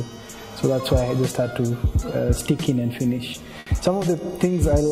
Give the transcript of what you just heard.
So that's why I just had to uh, stick in and finish. Some of the things I